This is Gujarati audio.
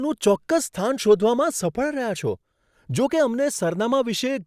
ચોક્કસ સ્થાન શોધવામાં સફળ રહ્યા છો, જો કે અમને સરનામાં વિશે